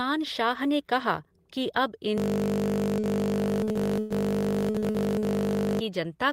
शाह ने कहा कि अब इन की जनता